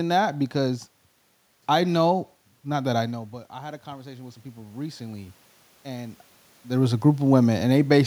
that because I know, not that I know, but I had a conversation with some people recently and there was a group of women and they